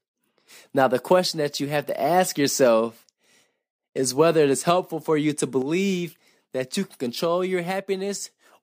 Now, the question that you have to ask yourself is whether it is helpful for you to believe that you can control your happiness,